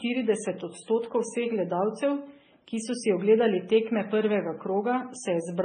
Štiriinštirideset odstotkov vseh gledalcev, ki so si ogledali tekme prvega kroga, se je